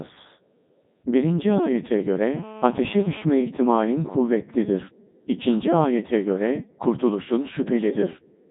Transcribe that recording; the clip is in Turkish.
Birinci ayete göre ateşe düşme ihtimalin kuvvetlidir. İkinci ayete göre kurtuluşun şüphelidir.